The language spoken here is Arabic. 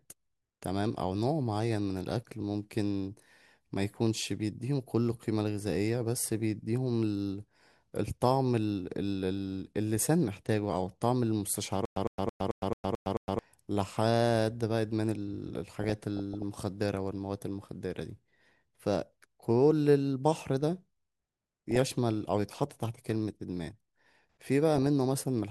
تمام أو نوع معين من الأكل ممكن ما يكونش بيديهم كل القيمة الغذائية بس بيديهم ال... الطعم ال... ال... ال- اللسان محتاجه أو الطعم المستشعرات لحد بقى إدمان ال- الحاجات المخدرة والمواد المخدرة دي فكل البحر ده يشمل أو يتحط تحت كلمة إدمان في بقى منه مثلا من